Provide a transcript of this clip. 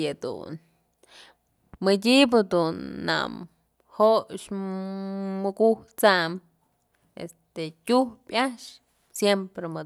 yëdun, mëdyëbë dun najox mukuk t'sam este tyujpyë a'ax siemprem